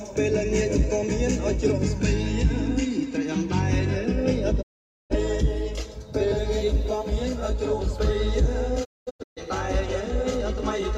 ពេលងាយជុំមានឲ្យជ្រក់ស្ពីត្រីអណ្ដែងអើយអត់ីពេលងាយជុំមានឲ្យជ្រក់ស្ពីអើយត្រីអណ្ដែងអើយអត់ថ្មីថ